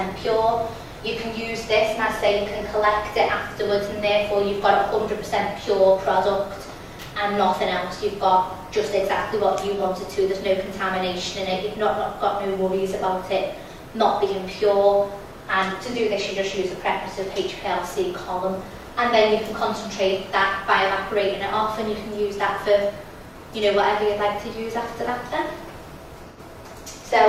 pure, you can use this and I say you can collect it afterwards and therefore you've got a 100% pure product and nothing else. You've got just exactly what you wanted to. There's no contamination in it. You've not, not got no worries about it not being pure. And to do this, you just use a preparative HPLC column. And then you can concentrate that by evaporating it off and you can use that for, you know, whatever you'd like to use after that then. So